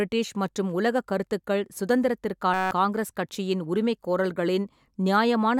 British மற்றும் உலகக் கருத்துக்கள் சுதந்திரத்திற்கான காங்கிரஸ் கட்சியின் உரிமைகோரல்களின் நியாமானத்